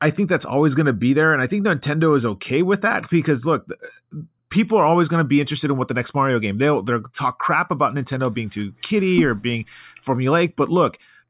I think that's always going to be there, and I think Nintendo is okay with that because look, people are always going to be interested in what the next Mario game. They'll they'll talk crap about Nintendo being too kiddie or being formulaic, but look,